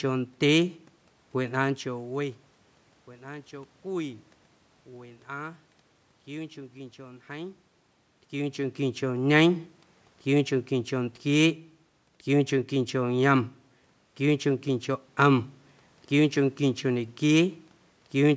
ndyee, wenꞌaaⁿncho we, wenꞌaaⁿncho cwii, wenꞌaaⁿ, ntquiuunchonquincho ñjeeⁿ, ntquiuunchonquincho ñeeⁿ, ntquiuunchonquincho ntquieeꞌ, ntquiuunchonquincho yom, ntquiuunchonquincho ꞌom, ntquiuunchonquincho ñequiee,